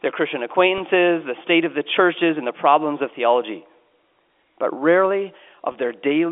their Christian acquaintances, the state of the churches, and the problems of theology, but rarely of their daily